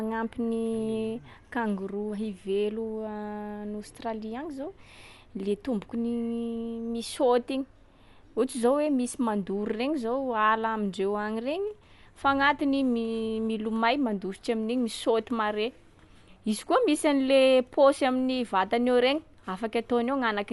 magnampy ny kangourou hivelo any Australie agny zao, le tombokony iny misaoty igny. Ohatsy zao hoe misy mandoro regny zao ala amindreo agny regny i, fa agnatiny mi- milomay mandositsy amin’iny, misaoty mare. Izy koa misy an’le paosy amin’ny vatany eo regny, afaky ataony ao